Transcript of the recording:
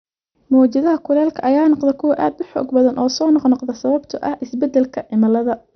Mowjadaha kulaylka ayaa noqda kuwa aad u xoog badan oo soo noqnoqda sababtoo ah isbeddelka cimilada.